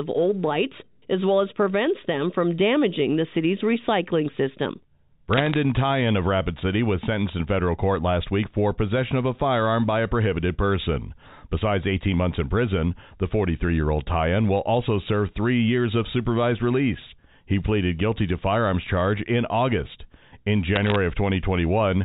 of old lights as well as prevents them from damaging the city's recycling system. Brandon Tyen of Rapid City was sentenced in federal court last week for possession of a firearm by a prohibited person. Besides 18 months in prison, the 43 year old Tyen will also serve three years of supervised release. He pleaded guilty to firearms charge in August. In January of 2021,